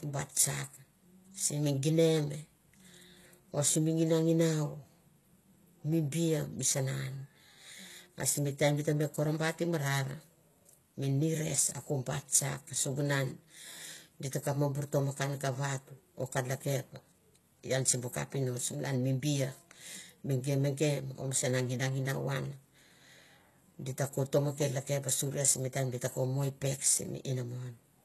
bait tsak. simi taim di ta kap bur tomkan ra vat o ka lakep ian simbu kapinots malan mi biniami gemogemogen o mi sana nginanginau an, di ta ko tomke lakep suria simi taim di ta ko mo ipek simi inamon.